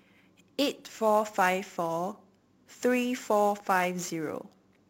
eight four five four three four five zero